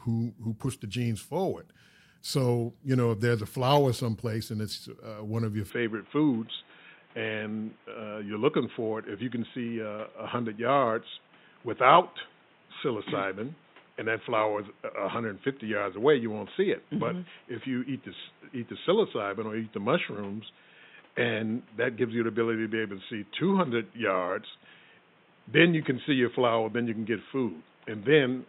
who who push the genes forward. So you know, if there's a flower someplace and it's uh, one of your favorite foods, and uh, you're looking for it, if you can see uh, a hundred yards without psilocybin, and that flower is 150 yards away, you won't see it. Mm-hmm. But if you eat the eat the psilocybin or eat the mushrooms, and that gives you the ability to be able to see 200 yards then you can see your flower, then you can get food. And then